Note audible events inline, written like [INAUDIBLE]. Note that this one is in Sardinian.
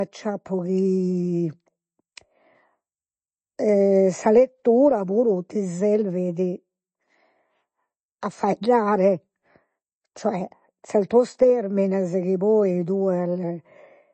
acciappo chi [HESITATION] sa lettura puru ti servit a faeddare, cioè zertos termines chi poi tue